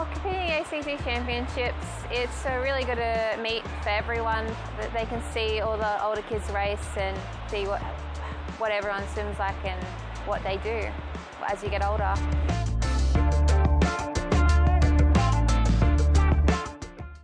competing ACT Championships, it's a really good uh, meet for everyone that they can see all the older kids race and see what, what everyone swims like and what they do as you get older.